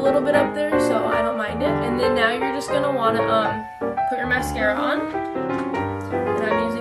little bit up there, so I don't mind it. And then now you're just gonna wanna um, put your mascara on. And I'm using